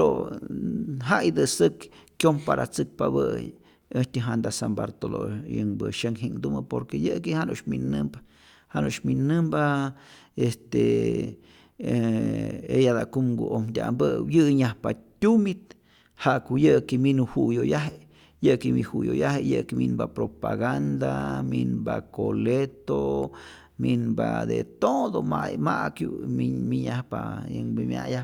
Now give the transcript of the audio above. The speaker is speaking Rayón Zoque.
pero nnn- ja itä säk kyomparatzäkpapä' äjtyä janta san bartolo' syänhji'nhtumä, por que yä'ki janu'sh min'nämpa, janu'sh min'nämpa, est ee eyata'p kumku'ojmtya'mpä'i wyä'nyajpa tyumit ja'ku yä'ki minu ju'yoyaje, yä'ki mi ju'yoyaje, yä'ki minpa propaganda, minpa coleto, minpa de todo ma'i ma'kyu min minyajpa yänh mya'yajpa